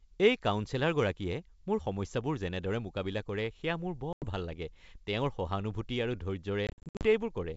এই কাউন্সেলৰগৰাকীয়ে মোৰ সমস্যাবোৰ যেনেদৰে মোকাবিলা কৰে সেয়া মোৰ বৰ ভাল লাগে। তেওঁ সহানুভূতি আৰু ধৈৰ্য্যৰে গোটেইবোৰ কৰে।